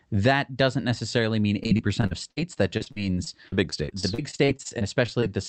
that doesn't necessarily mean 80% of states. That just means the big states. The big states, and especially the